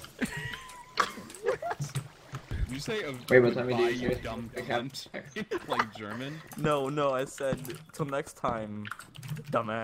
you say a Wait, what time do you dumb cunt? like German? No, no, I said till next time, dumbass.